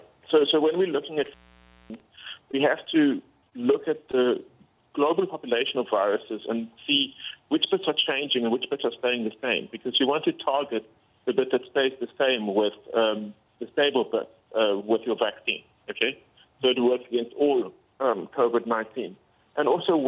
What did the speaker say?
so, so when we're looking at we have to look at the global population of viruses and see which bits are changing and which bits are staying the same, because you want to target the bit that stays the same with um, the stable bit uh, with your vaccine. Okay, so it works against all um, COVID-19. And also,